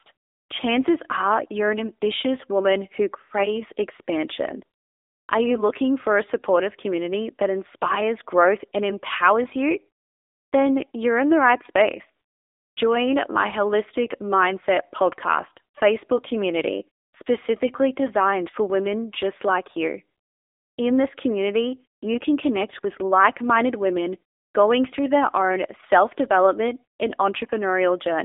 chances are you're an ambitious woman who craves expansion. Are you looking for a supportive community that inspires growth and empowers you? Then you're in the right space. Join my Holistic Mindset Podcast Facebook community, specifically designed for women just like you. In this community, you can connect with like minded women going through their own self development and entrepreneurial journey.